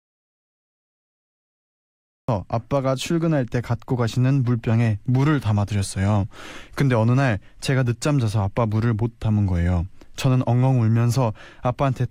일어나서 아빠가 출근할 때 갖고 가시는 물병에 물을 담아드렸어요. 근데 어느 날 제가 늦잠 자서 아빠 물을 못 담은 거예요. 저는 엉엉 울면서 아빠한테